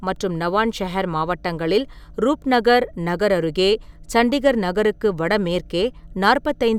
மற்றும் நவான்ஷஹர் மாவட்டங்களில் ரூப்நகர் நகர் அருகே, சண்டிகர் நகருக்கு வடமேற்கே நாற்பத்தி ஐந்து